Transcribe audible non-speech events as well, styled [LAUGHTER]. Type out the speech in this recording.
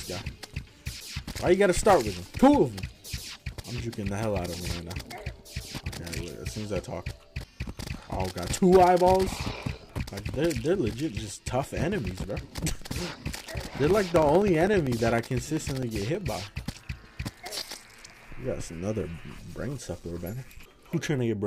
this guy? Why you gotta start with him? Two of them. I'm juking the hell out of him right now. Okay, look, as soon as I talk. Oh god, two eyeballs? Like they're they're legit just tough enemies, bro. [LAUGHS] they're like the only enemy that I consistently get hit by. That's another brain sucker banner. Who trying to get